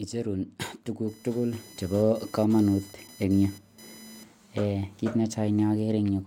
Icheruu tuguk tugul chepoo kamanut eng nyuu kit netai naakere